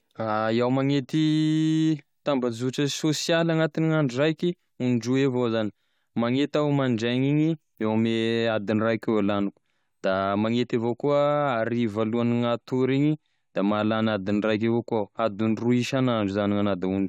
Iaho magnety tambazotra saosialy agnatign'andro raiky ondroy avao zany magnety aho mandraigny igny eo ame adiny raiky eo e laniko, da magnety avao koa hariva alohagn'hatory da mahalany adiny raika avao koa aho adiny roy isan'andro zany gn'agnahy da